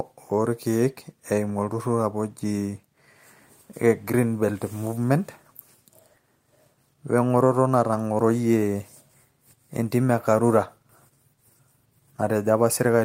orkeek eimu olturrur apa oji Greenbelt Movement, weng'oroto natang'oroyie entim e Karura. Natejo apa sirkali